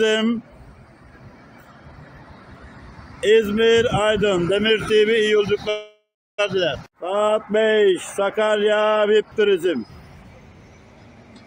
Turizm, İzmir Aydın Demir TV iyi yolculuklar diler. Saat 5 Sakarya VIP Turizm.